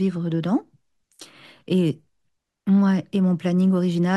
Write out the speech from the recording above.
vivre dedans. Et, ouais, et mon planning original,